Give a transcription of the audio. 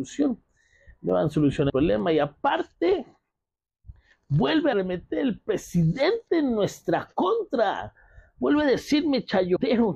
solución. No van a solucionar problema y aparte vuelve remeter el presidente en nuestra contra. Vuelve a decirme chayotero,